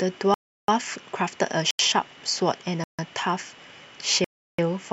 the dwarf crafted A sharp sword and A tough shield for